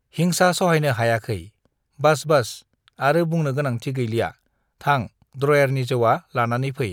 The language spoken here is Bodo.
हिंसा सहायनो हायाखै बास बास आरो बुंनो गोनांथि गैलिया थां द्रयारनि जौआ लानानै फै